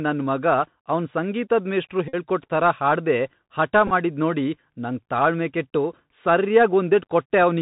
ನನ್ ಮಗ ಅವ್ನ್ ಸಂಗೀತದ್ ಮೇಷ್ಟ್ರು ಹೇಳ್ಕೊಟ್ ಥರ ಹಾಡ್ದೇ ಹಠ ಮಾಡಿದ್ನೋಡಿ ನಂಗ್ ತಾಳ್ಮೆ ಕೆಟ್ಟು ಸರ್ಯಾಗ್ ಒಂದೇಟ್ ಕೊಟ್ಟೆ ಅವ್ನಿಗೆ.